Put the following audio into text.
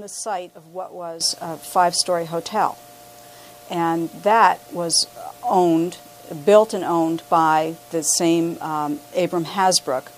the site of what was a five story hotel. And that was owned built and owned by the same um, Abram Hasbrouck,